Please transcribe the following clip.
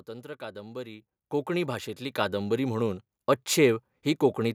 स्वतंत्र कांदबरी कोंकणी भाशेंतली कांदबरी म्हणून अच्छेव ही कोंकणीतली